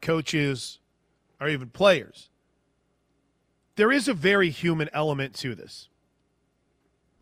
coaches or even players. There is a very human element to this.